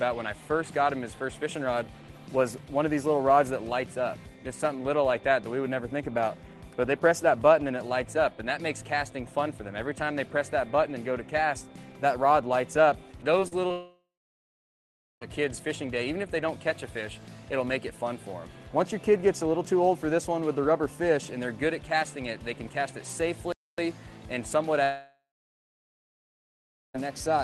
about when I first got him his first fishing rod was one of these little rods that lights up. It's something little like that that we would never think about. But they press that button and it lights up, and that makes casting fun for them. Every time they press that button and go to cast, that rod lights up. Those little a kid's fishing day, even if they don't catch a fish, it'll make it fun for them. Once your kid gets a little too old for this one with the rubber fish and they're good at casting it, they can cast it safely and somewhat next size.